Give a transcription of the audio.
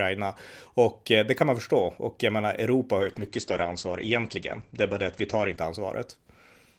Ukraina och eh, det kan man förstå. Och jag menar, Europa har ju ett mycket större ansvar egentligen. Det är bara det att vi tar inte ansvaret.